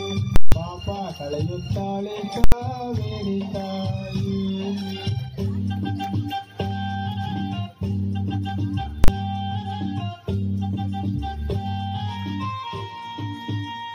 ಪಾಪ ಕಳೆಯುತ್ತಾಳೆ ಕಾವೇರಿ ತಾಯಿ